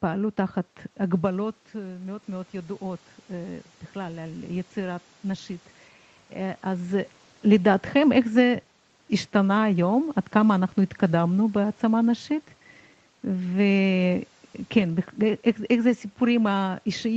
פעלו תחת הגבלות מאוד מאוד ידועות בכלל על יצירה נשית. אז לדעתכם, איך זה השתנה היום? עד כמה אנחנו התקדמנו בהעצמה נשית? וכן, איך, איך זה הסיפורים האישיים